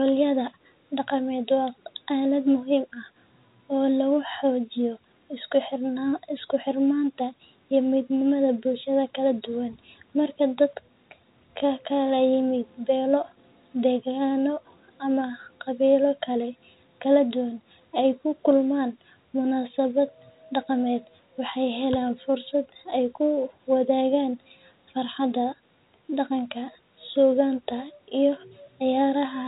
dhaqameed waa aalad muhiim ah oo lagu xoojiyo isku xirnaanta iyo midnimada bulshada kala duwan. Marka dad ka kala yimid beelo, deegaanno ama qabiilo kala duwan ay ku kulmaan munaasabad dhaqameed, waxay helaan fursad ay ku wadaagaan farxadda, dhaqanka, suugaanta iyo ciyaaraha